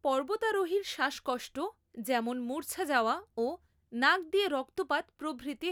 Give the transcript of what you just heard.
পর্বতারোহীর শ্বাসকষ্ট যেমন মূৰ্চ্ছা যাওয়া ও নাক দিয়ে রক্তপাত প্রভৃতি